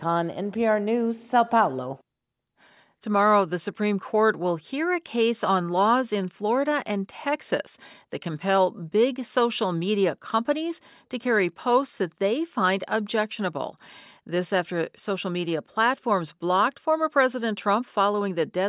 Kahn, NPR News, Sao Paulo. Tomorrow, the Supreme Court will hear a case on laws in Florida and Texas that compel big social media companies to carry posts that they find objectionable. This after social media platforms blocked former President Trump following the deadly